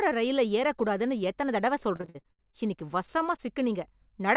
ரயில்ல ஏறக் கூடாதுன்னு எத்தன தடவ சொல்றது, இன்னிக்கு வசமா சிக்குனீங்க,